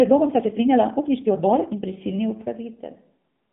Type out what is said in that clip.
predlogom sta se strinjala upniški odbor in prisilni upravitelj.